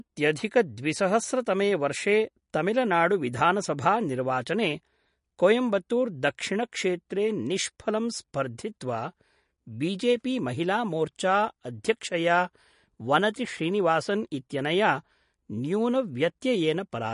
एकविंशत्यधिकद्विसहस्रतमे वर्षे तमिलनाडुविधानसभानिर्वाचने कोयम्बतूर् दक्षिणक्षेत्रे निष्फलं स्पर्धित्वा, बि जे पि महिलामोर्चा अध्यक्षया वनति श्रीनिवासन् इत्यनया न्यूनव्यत्ययेन